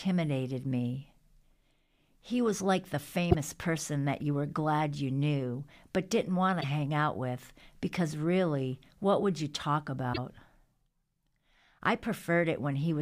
intimidated me. He was like the famous person that you were glad you knew but didn't want to hang out with because really, what would you talk about? I preferred it when he